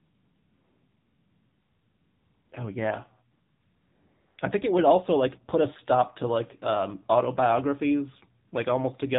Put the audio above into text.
Oh yeah, I think it would also like put a stop to like um, autobiographies like almost together